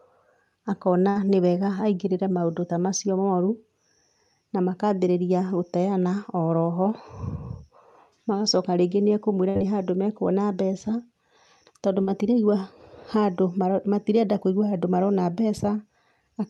akona nĩ wega aingĩrĩre maũndũ ta macio moru, namakambĩrĩria gũteana oroho, magacoka rĩngĩ nĩekũmwĩra nĩ handũ mekuona mbeca, tondũ matiraigua handũ matirenda kũigua handũ marona mbeca,